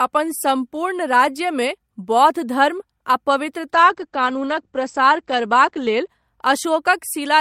अपन सम्पूर्ण राज्यमे, बौद्ध धर्म आ 'पवित्रताक कानून'क प्रसार करबाक लेल अशोकक